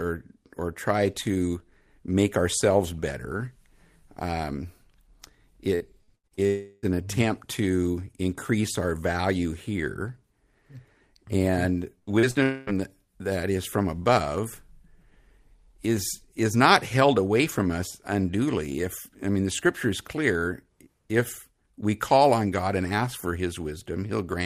or or try to make ourselves better. Um, it it an attempt to increase our value here, and wisdom from the, that is from above is is not held away from us unduly. If I mean the scripture is clear, if we call on God and ask for His wisdom, He'll grant